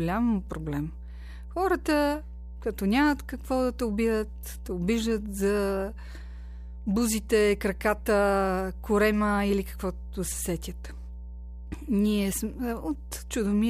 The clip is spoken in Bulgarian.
голям проблем. Хората като нямат какво да те убият, те обижат за бузите, краката, корема или каквото се сетят. Ние сме, от Чудомир